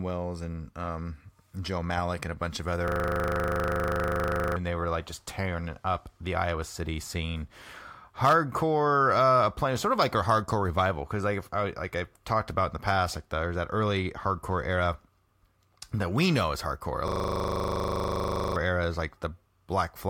Wells and um, Joe Malik and a bunch of other when they were like just tearing up the Iowa City scene. Hardcore uh, playing sort of like a hardcore revival because like I, like I've talked about in the past, like there's that early hardcore era that we know as hardcore. A era as like the Black